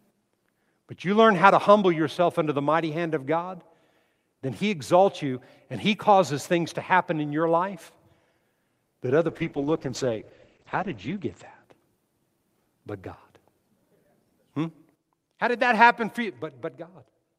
But you learn how to humble yourself under the mighty hand of God, then He exalts you and He causes things to happen in your life that other people look and say, How did you get that? But God. Hmm? How did that happen for you? But, but God